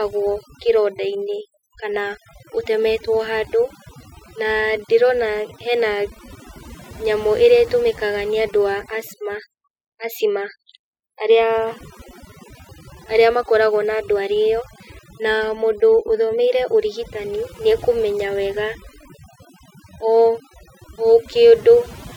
ciohagwo kĩrondainĩ, kana ũtemetwo handũ, na ndĩrona hena nyamũ ĩrĩa ĩtũmĩkaga nĩandũ a asthma asthma arĩa makoragwo na ndwari ĩyo, na mũndũ ũthomeire ũrigitani, nĩakũmenya wega ũ okĩndũ